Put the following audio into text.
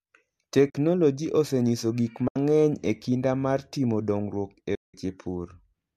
Teknoloji osenyiso gik mang'eny e kinda mar timo dongruok e weche pur.